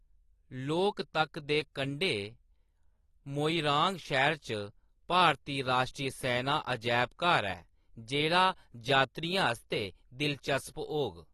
लोकतक दे कंढै मोइरांग शैह्‌रा च भारती राश्ट्री सैना अजैबघर ऐ जेह्‌‌ड़ा जात्तरियें आस्तै दिलचस्प होग।